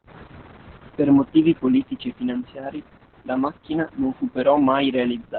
Per motivi politici e finanziari, la macchina non fu però mai realizzata.